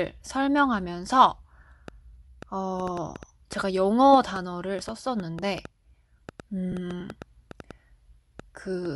설명하면서, 어, 제가 영어 단어를 썼었는데, 음, 그